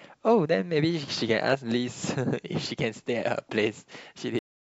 oh then maybe she can ask Liz if she can stay at her place she did